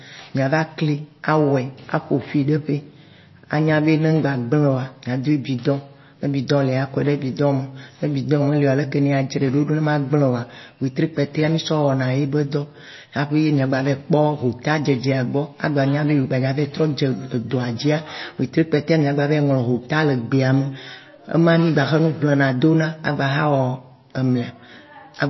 Mìava kli awɔɛ aƒoƒui ɖe ƒe, anya be ne mgba gblĩ oa, miadoe bidon, ne bidon lea, ya kɔɛ ɖe bidon me, ne bidon me li oa, leke ye adzrɛ ɖo ne magblĩ oa, wetri kpetɔa mì tsɔ wɔna yebe dɔ. Tsaƒe ye mĩagba va yi kpɔ hota dzedzea gbɔ, agba nya be yewo dza gba trɔ va yi dze dɔa dzia, wetri kpetɔa mìa gbava yi ŋlɔ hota le gbea me ema mì gba xɔ ʋlena dona agba xɔ wɔ emlea. Agba